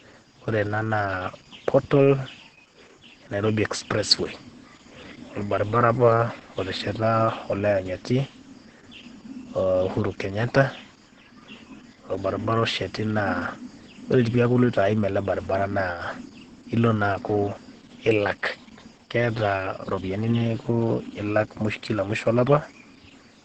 ore ena naa portal Nairobi express way, obaribara apa otesheta olayanyiti Uhuru Kenyatta, orbaribara osheti naa ore tiii pee eaku iloito aim ele baribara naa ilo naa aaku ilak, keeta iropiani neeku ilak kila mwisho olapa